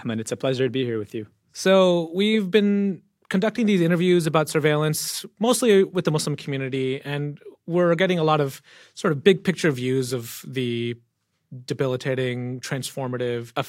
Ahmed. It's a pleasure to be here with you. So, we've been conducting these interviews about surveillance, mostly with the Muslim community, and we're getting a lot of sort of big picture views of the debilitating, transformative